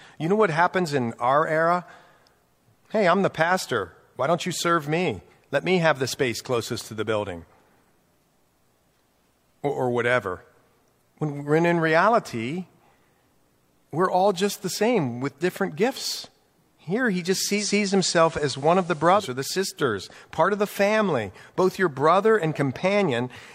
you know what happens in our era? Hey, I'm the pastor. Why don't you serve me? Let me have the space closest to the building or, or whatever. When, when in reality, we're all just the same with different gifts. Here he just sees himself as one of the brothers or the sisters, part of the family, both your brother and companion